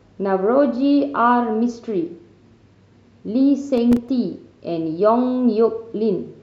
Navroji R Mistri Lee Seng Tee and Yong Nyuk Lin